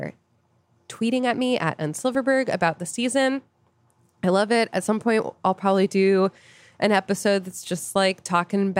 tweeting at me at nsilverberg about the season. I love it. At some point, I'll probably do an episode that's just like talking